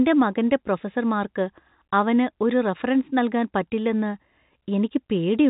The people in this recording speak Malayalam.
എന്റെ മകന്‍റെ പ്രൊഫസർമാർക്ക് അവന് ഒരു റഫറൻസ് നൽകാൻ പറ്റില്ലെന്ന് എനിക്ക് പേടിയുണ്ട്.